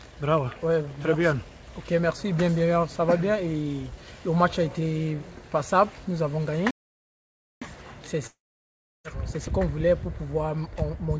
Bravo. Très bien. Ok, merci. Bien, bien, ça va bien. Et le match a été passable. Nous avons gagné. C'est ce c'est ce qu'on voulait pour pouvoir monter